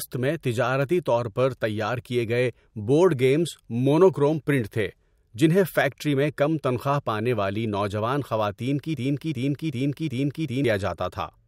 وسط میں تجارتی طور پر تیار کیے گئے بورڈ گیمز مونوکروم پرنٹ تھے جنہیں فیکٹری میں کم تنخواہ پانے والی نوجوان خواتین کی کیا جاتا تھا۔